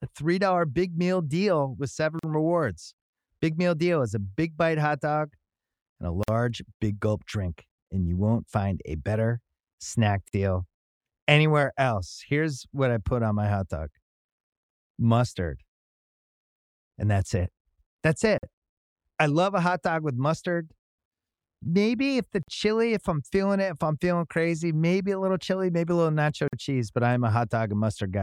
$3 big meal deal with seven rewards. Big meal deal is a big bite hot dog and a large big gulp drink, and you won't find a better snack deal anywhere else. Here's what I put on my hot dog mustard. And that's it. That's it. I love a hot dog with mustard. Maybe if the chili, if I'm feeling it, if I'm feeling crazy, maybe a little chili, maybe a little nacho cheese, but I'm a hot dog and mustard